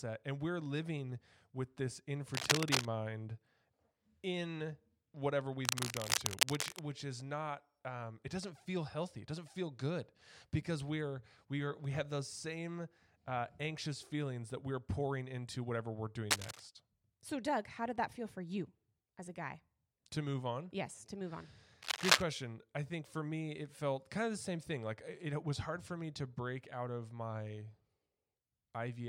and we're living with this infertility mind in whatever we've moved on to which which is not um, it doesn't feel healthy it doesn't feel good because we're we are we have those same uh, anxious feelings that we're pouring into whatever we're doing next so doug how did that feel for you as a guy to move on yes to move on Good question. I think for me, it felt kind of the same thing. Like it was hard for me to break out of my IVF